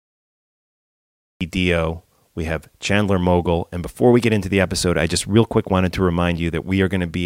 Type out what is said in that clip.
Dio, we have Chandler Mogel. And before we get into the episode, I just real quick wanted to remind you that we are going to be